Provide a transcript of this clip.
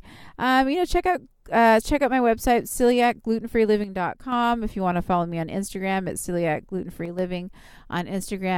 Um, you know, check out uh, check out my website, celiacglutenfreeliving.com. If you want to follow me on Instagram, it's celiacglutenfreeliving on Instagram.